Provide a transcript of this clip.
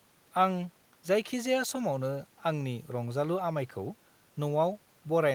आं जायखिजाया समावनो आंनि रंजालु आमायखौ न'आव